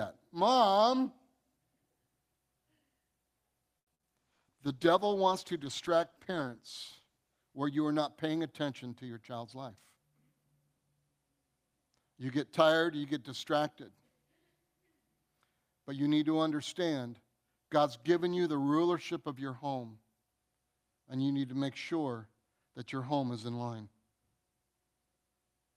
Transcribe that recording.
that? Mom, the devil wants to distract parents where you are not paying attention to your child's life. You get tired, you get distracted. But you need to understand God's given you the rulership of your home, and you need to make sure that your home is in line.